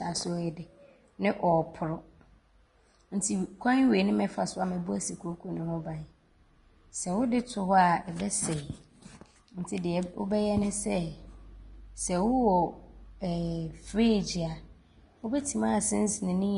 aseɛ ɔɔyɛ dɛ ne ɔɔporɔ nti kwan wei ne mɛfa so a mɛbɔ asikooko ne ho ban. Sɛ wode to hɔ a, ɔbɛsɛe nti deɛ wobɛyɛ ne sɛ, sɛ wowɔ ɛ-ɛ-ɛ friigyi a, wobɛtim aasensene ne